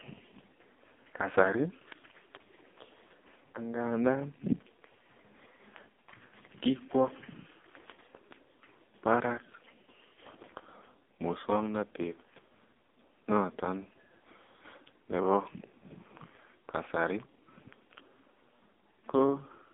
kasari angadan kikwo Barak muswongnotet noton nebo kasari ko